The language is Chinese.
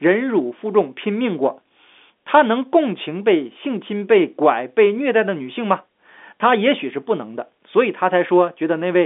忍辱负重拼命过，他能共情被性侵、被拐、被虐待的女性吗？他也许是不能的，所以他才说觉得那位